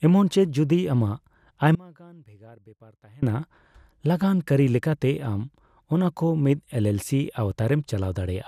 ᱮᱢᱚᱱ ᱪᱮᱫ ᱡᱚᱫᱤ ᱟᱢᱟᱜ ᱛᱟᱦᱮᱸᱱᱟ, ᱞᱟᱜᱟᱱ ᱠᱟᱹᱨᱤ ᱞᱮᱠᱟᱛᱮ ᱟᱢ ᱚᱱᱟᱠᱚ ᱢᱤᱛ ᱮᱞᱹᱮᱞᱹᱥᱤ ᱟᱣᱛᱟᱨᱮᱢ ᱪᱟᱞᱟᱣ ᱫᱟᱲᱮᱭᱟᱜᱼᱟ